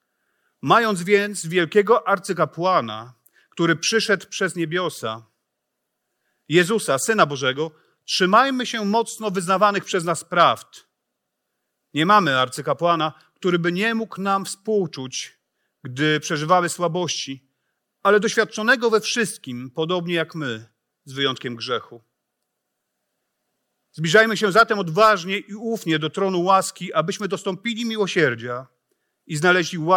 Mając więc wielkiego arcykapłana, który przyszedł przez niebiosa, Jezusa, Syna Bożego, trzymajmy się mocno wyznawanych przez nas prawd. Nie mamy arcykapłana, który by nie mógł nam współczuć, gdy przeżywamy słabości, ale doświadczonego we wszystkim, podobnie jak my, z wyjątkiem grzechu. Zbliżajmy się zatem odważnie i ufnie do tronu łaski, abyśmy dostąpili miłosierdzia i znaleźli